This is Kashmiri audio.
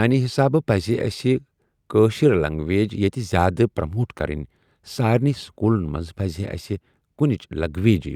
میانہِ حِسابہٕ پَزے اَسہِ کٲشِر لینگویج ییٚتہِ زیادٕ پراموٹ کَرٕنۍ سارنٕے سکوٗلن منٛز پَزِہے اَسہِ کُنِچ لینگویج